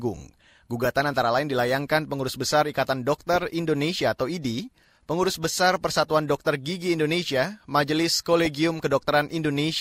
Agung. Gugatan antara lain dilayangkan Pengurus Besar Ikatan Dokter Indonesia atau IDI, Pengurus Besar Persatuan Dokter Gigi Indonesia, Majelis Kolegium Kedokteran Indonesia